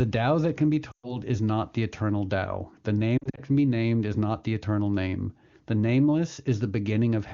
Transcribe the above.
The Tao that can be told is not the eternal Tao. The name that can be named is not the eternal name. The nameless is the beginning of